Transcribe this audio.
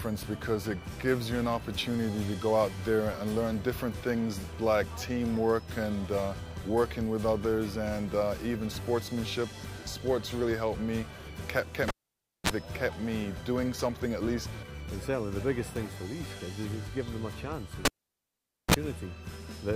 difference because it gives you an opportunity to go out there and learn different things like teamwork and uh, working with others and uh, even sportsmanship. Sports really helped me, kept, kept it kept me doing something at least. And certainly the biggest thing for these kids is it's given them a chance, opportunity